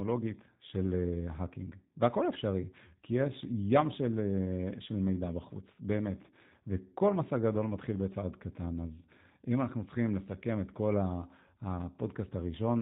טכנולוגית של אה, האקינג. והכל אפשרי, כי יש ים של, אה, של מידע בחוץ, באמת. וכל מסע גדול מתחיל בצעד קטן, אז אם אנחנו צריכים לסכם את כל הפודקאסט הראשון,